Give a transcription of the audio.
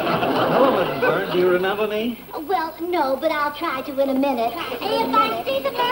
Hello, Mrs. Burns. Do you remember me? Well, no, but I'll try to in a minute. And If I see the murder,